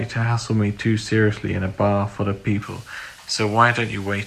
to hassle me too seriously in a bar full of people, so why don't you wait